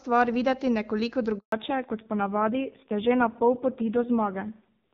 stvar videti nekoliko drugače kot po navadi, ste že na pol poti do zmage!